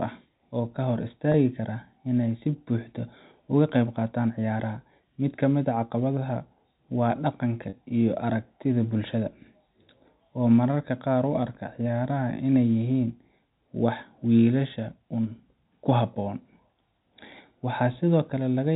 ah oo ka hor istaagi kara inay si buuxda uga qaybqaataan ciyaaraha. Mid ka mid ah caqabadaha waa dhaqanka iyo aragtida bulshada, oo mararka qaar u arka ciyaaraha inay yihiin wax wiilasha uun ku habboon. Waxaa sidoo kale laga